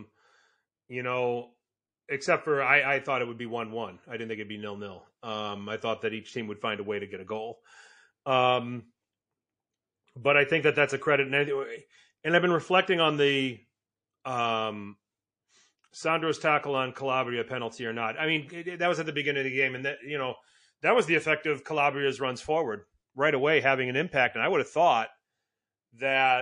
you know, except for I, I thought it would be one-one. I didn't think it'd be nil-nil. Um, I thought that each team would find a way to get a goal. Um, but I think that that's a credit. And, and I've been reflecting on the um, Sandro's tackle on Calabria penalty or not. I mean, it, that was at the beginning of the game, and that you know that was the effect of Calabria's runs forward right away, having an impact. And I would have thought that